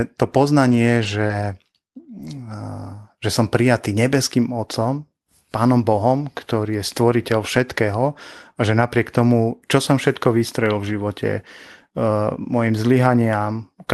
to poznanie, že, e, že som prijatý nebeským Otcom, Pánom Bohom, ktorý je stvoriteľ všetkého a že napriek tomu, čo som všetko vystrojil v živote, e, mojim zlyhaniam,